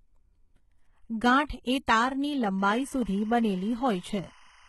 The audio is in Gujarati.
ગાંઠ એ તારની લંબાઈ સુધી બનેલી હોય છે